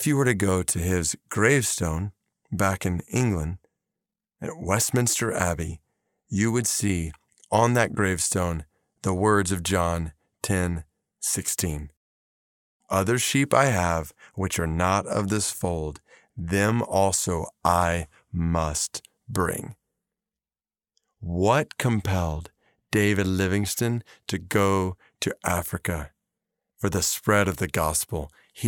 you were to go to his gravestone back in England at Westminster Abbey, you would see on that gravestone the words of John 10 16. Other sheep I have, which are not of this fold, them also I must bring. What compelled David Livingstone to go to Africa for the spread of the gospel.